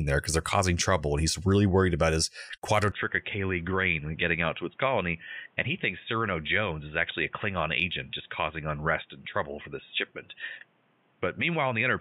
there because they're causing trouble, and he's really worried about his quadrotriticale grain getting out to its colony. And he thinks Cyrano Jones is actually a Klingon agent, just causing unrest and trouble for this shipment. But meanwhile, in the